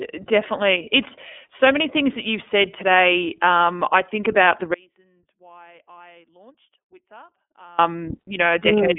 Uh, definitely. It's so many things that you've said today. Um, I think about the um, you know, a decade